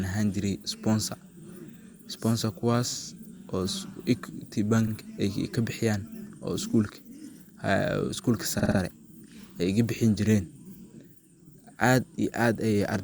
ahaan jire sponsor kuwaas oo equity bank ay kabixiyaan oo school ka sare aay iqabixin jireen ada ee ad ay